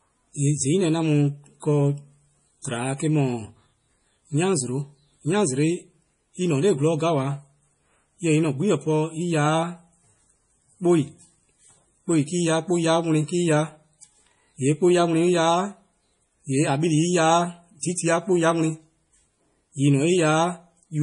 :zai' :nrh 'an mu-a ken-dih tba eh-: 'dhu, 'yalih-eh'. 'Yalih en :ne nor :gwloror 'gabaa:. :mor en :taa en-a' 'gbu+-a po en ya 'de 'kpou:+, 'kpou:+ me-: en ya 'de 'kpou:+-a wlon+ me-: en ya 'de. :yee' 'kpou:+-a wlon+ an ya-a 'de, 'dheh tu+-a 'kpou:+ wlon+, :yeh :en 'o eh ya 'de